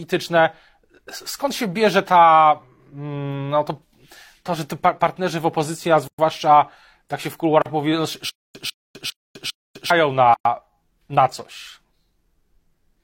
polityczne, skąd się bierze ta, mm, no to, to że te partnerzy w opozycji, a zwłaszcza, tak się w kuluarach mówi, no, Szymon czekają na, na coś.